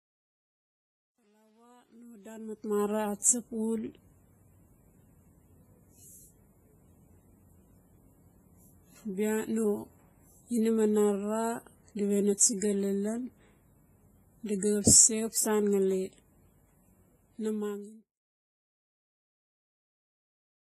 talawa no dan matmara atsap uul biano inaman arara diwena tsiga lalan digaxap sexap sanngali namang ngen ti dixap